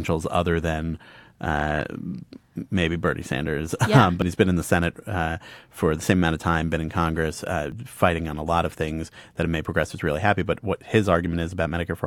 credentials other than. Uh, maybe Bernie Sanders, yeah. um, but he's been in the Senate uh, for the same amount of time, been in Congress, uh, fighting on a lot of things that have made progressives really happy. But what his argument is about Medicare for